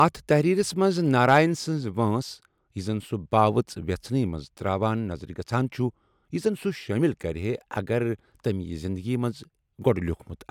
اتھ تحریرس منز ناراین سٕنز وٲنٚس ، یہِ زن سوُ بإوٕژ ویژھنیہِ منز ترٚاوان نظرِ گژھان چھُ ، یہِ زن سوُ شٲمِل کرِہے اگر تمہِ یہِ زِندگی منز گوٚڈٕ لِیوُکھمُت